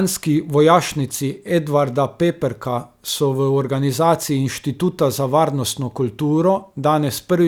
Vojašnici Edvarda Peperka so v organizaciji Inštituta za varnostno kulturo danes prvič